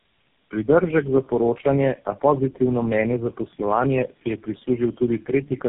Pridržek za poročanje, a pozitivno mnenje za poslovanje, si je prislužil tudi tretji